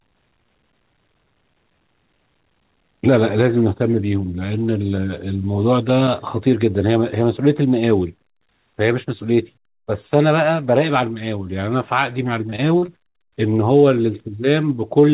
لا لا لازم نهتم بيهم لان ال- الموضوع ده خطير جدا هي هي مسؤوليه المقاول فهي مش مسؤوليتي بس انا بقى براقب على المقاول يعني انا في عقدي مع المقاول ان هو الالتزام بكل